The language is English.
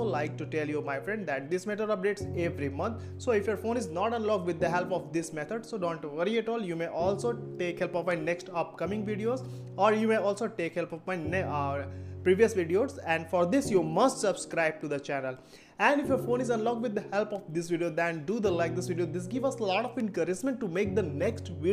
like to tell you my friend that this method updates every month so if your phone is not unlocked with the help of this method so don't worry at all you may also take help of my next upcoming videos or you may also take help of my ne- uh, previous videos and for this you must subscribe to the channel and if your phone is unlocked with the help of this video then do the like this video this gives us a lot of encouragement to make the next